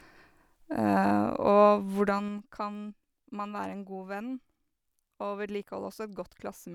Og hvordan kan man være en god venn, og vedlikeholde også et godt klassemiljø.